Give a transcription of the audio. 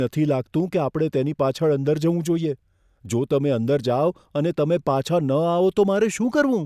નથી લાગતું કે આપણે તેની પાછળ અંદર જવું જોઈએ. જો તમે અંદર જાઓ અને તમે પાછા ન આવો તો મારે શું કરવું?